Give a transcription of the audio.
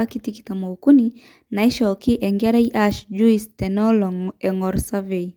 tikitam ookuni naaishooki enkare aashu juis teinoolong eng'or survey